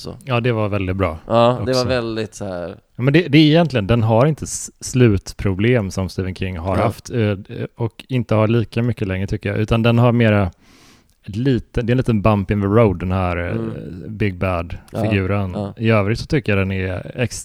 så. Ja, det var väldigt bra. Ja, också. det var väldigt så här. Ja, men det, det är egentligen, den har inte slutproblem som Stephen King har ja. haft eh, eh, och inte har lika mycket längre tycker jag, utan den har mera Lite, det är en liten bump in the road, den här eh, mm. Big Bad-figuren. Ja, ja. I övrigt så tycker jag den är